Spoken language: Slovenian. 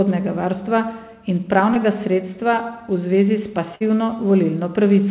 sodnega varstva in pravnega sredstva v zvezi s pasivno volilno pravico.